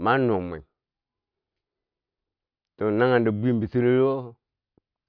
mwan no mwem, to naghen do bwiyem bo torghoo